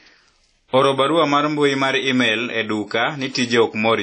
oro barua mar mbui mar email e duka ni tijei ok mor